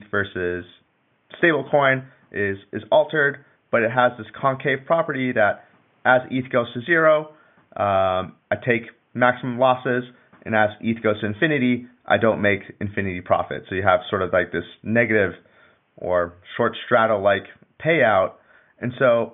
versus stablecoin is is altered but it has this concave property that as ETH goes to zero, um, I take maximum losses, and as ETH goes to infinity, I don't make infinity profit. So you have sort of like this negative or short straddle like payout. And so,